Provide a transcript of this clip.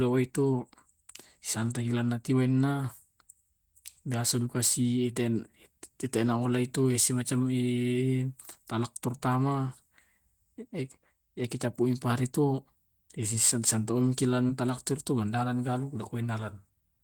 puwaetu. santaki ilainna. Biasa dukasie wc tumacam mulae talaktor tama eki cappumi pari tu diseseikantongi talaktor tu.